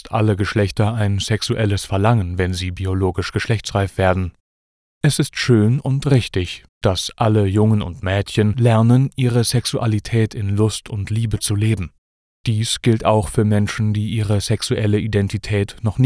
alle Geschlechter ein sexuelles Verlangen, wenn sie biologisch geschlechtsreif werden. Es ist schön und richtig, dass alle Jungen und Mädchen lernen, ihre Sexualität in Lust und Liebe zu leben. Dies gilt auch für Menschen, die ihre sexuelle Identität noch